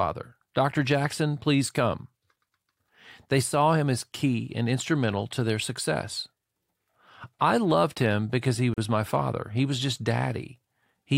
father Dr. Jackson, please come. They saw him as key and instrumental to their success. I loved him because he was my father. He was just daddy. He